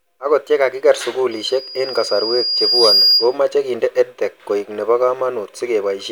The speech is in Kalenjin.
Akot ye kakiker sugulishek eng' kasarwek chepuoni omache kende EdTech koek nepo kamanut sikepoishe